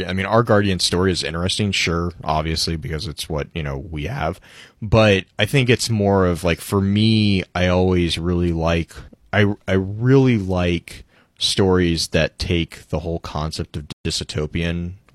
I mean, our guardian story is interesting, sure, obviously because it's what you know we have. But I think it's more of like for me, I always really like I I really like stories that take the whole concept of dystopian